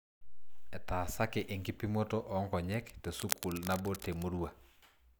Etaasaki enkipimoto oo nkonyek te sukuul nabo te Murua.